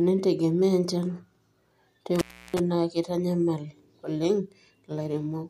eteneintegemea enchan naa keitanyama l oleng ilairemok